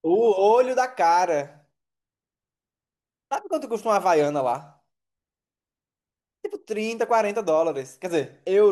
O olho da cara. Sabe quanto custa uma Havaiana lá? Tipo trinta quarenta dólares. Quer dizer,